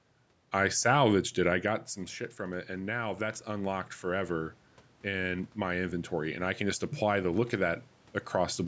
I salvaged it. I got some shit from it. And now that's unlocked forever in my inventory and I can just apply the look of that across the